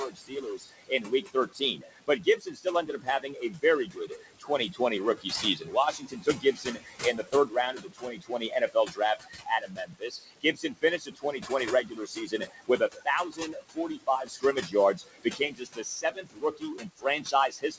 Steelers in Week 13. But Gibson still ended up having a very good 2020 rookie season. Washington took Gibson in the third round of the 2020 NFL Draft out of Memphis. Gibson finished the 2020 regular season with 1,045 scrimmage yards, became just the seventh rookie in franchise history,